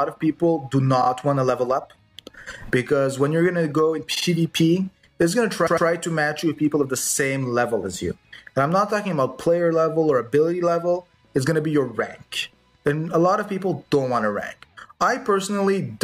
of people do not want to level up. Because when you're going to go in PvP, it's going to try to match you with people of the same level as you. And I'm not talking about player level or ability level. It's going to be your rank. And a lot of people don't want to rank. I personally